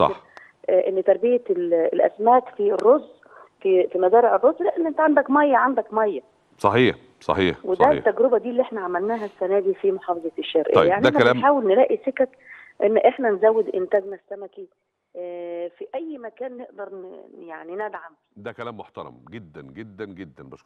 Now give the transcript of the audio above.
صح. آه، ان تربيه الاسماك في الرز في في مزارع الرز لان انت عندك ميه عندك ميه صحيح صحيح وده صحيح. التجربه دي اللي احنا عملناها السنه دي في محافظه الشرقيه طيب يعني ده كلام بنحاول نلاقي سكك ان احنا نزود انتاجنا السمكي آه، في اي مكان نقدر يعني ندعم ده كلام محترم جدا جدا جدا